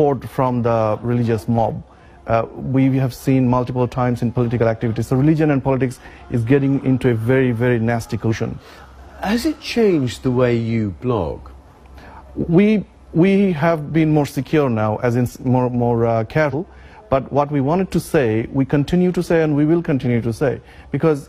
from the religious mob. Uh, we have seen multiple times in political activities. So religion and politics is getting into a very, very nasty collusion. Has it changed the way you blog? We we have been more secure now, as in more, more uh, careful. But what we wanted to say, we continue to say and we will continue to say, because